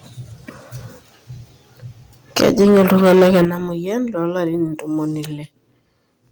kejing'iltunganak ena moyian loo larin ntomoni ile